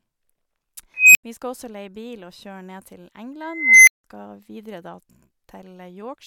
Vi skal også leie bil og kjøre ned til England, skal videre da til Yorkshire.